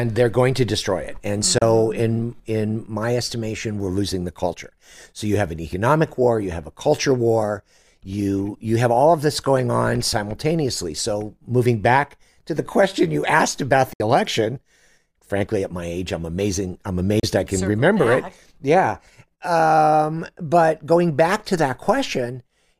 they're going to destroy it. And mm-hmm. so in in my estimation, we're losing the culture. So you have an economic war, you have a culture war, you you have all of this going on simultaneously. So moving back to the question you asked about the election, frankly at my age I'm amazing I'm amazed I can Circle remember back. it. Yeah. Um, but going back to that question,